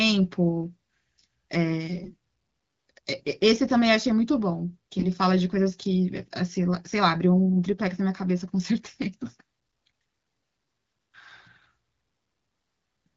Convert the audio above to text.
tempo. E- e- Esse também eu achei muito bom, que ele fala de coisas que, assim, lá- sei lá, abriu um triplex na minha cabeça, com certeza.